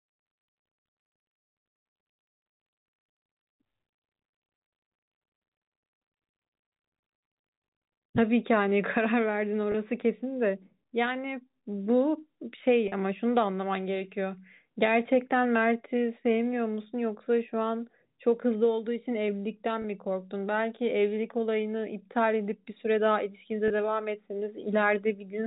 Tabii ki hani karar verdin orası kesin de. Yani bu şey ama şunu da anlaman gerekiyor. Gerçekten Mert'i sevmiyor musun yoksa şu an çok hızlı olduğu için evlilikten mi korktun? Belki evlilik olayını iptal edip bir süre daha ilişkinize devam etseniz ileride bir gün